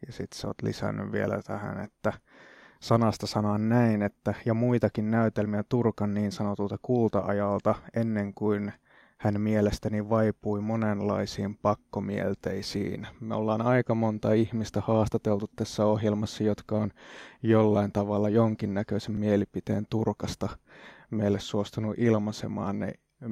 ja sitten sä oot lisännyt vielä tähän, että sanasta sanaan näin, että ja muitakin näytelmiä Turkan niin sanotulta kultaajalta ennen kuin hän mielestäni vaipui monenlaisiin pakkomielteisiin. Me ollaan aika monta ihmistä haastateltu tässä ohjelmassa, jotka on jollain tavalla jonkinnäköisen mielipiteen Turkasta meille suostunut ilmaisemaan, niin